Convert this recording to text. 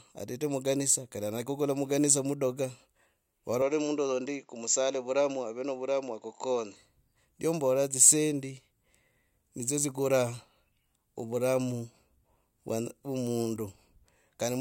atete muganisa kari anyela kugula muganisa mudoga varoror mundu hoyo ndi kumusal vuramu ave novuramu akukonye ndio mbora dzisendi nidzyo dzikuraa ovuramu vwa nya vwa mundu kandi